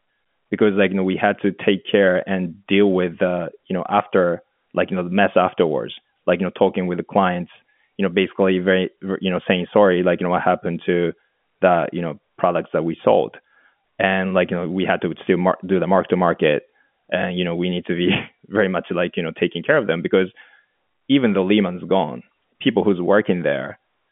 because like you know we had to take care and deal with uh, you know after like you know the mess afterwards like you know talking with the clients you know basically very you know saying sorry like you know what happened to the you know products that we sold and like you know we had to still mar- do the mark to market and you know we need to be very much like you know taking care of them because even though lehman's gone people who's working there